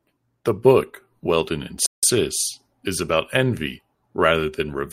The book, Weldon insists, is about envy, rather than